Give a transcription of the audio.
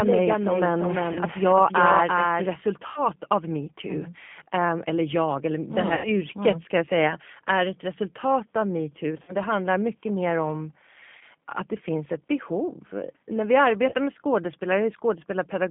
lägga mig som en... Att jag är ett resultat av metoo. Mm. Ehm, eller jag, eller det här yrket mm. ska jag säga, är ett resultat av metoo. Utan det handlar mycket mer om att det finns ett behov. När vi arbetar med skådespelare, jag är skådespelarpedagog